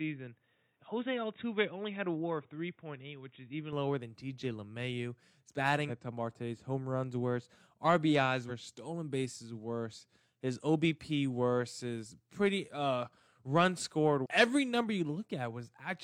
season, Jose Altuve only had a WAR of 3.8, which is even lower than DJ LeMahieu. His batting Ketel Marte's. Home runs worse. RBIs worse. Stolen bases worse. His OBP worse. His pretty uh, run scored Every number you look at was